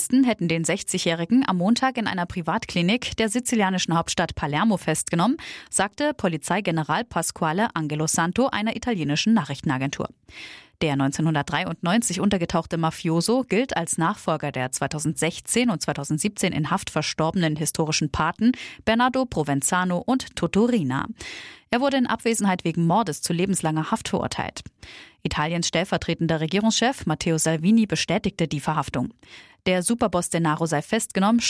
hätten den 60-Jährigen am Montag in einer Privatklinik der sizilianischen Hauptstadt Palermo festgenommen, sagte Polizeigeneral Pasquale Angelo Santo einer italienischen Nachrichtenagentur. Der 1993 untergetauchte Mafioso gilt als Nachfolger der 2016 und 2017 in Haft verstorbenen historischen Paten Bernardo Provenzano und Totorina. Er wurde in Abwesenheit wegen Mordes zu lebenslanger Haft verurteilt. Italiens stellvertretender Regierungschef Matteo Salvini bestätigte die Verhaftung. Der Superboss Denaro sei festgenommen,